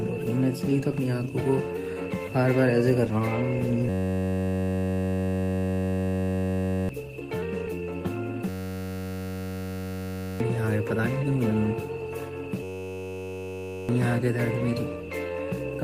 हो रही हैं मैं इसलिए तो अपनी आंखों को बार बार ऐसे कर रहा हूँ नींद मेरी आँखें पता नहीं क्यों हो रही हूँ रही है आँखें दर्द मेरी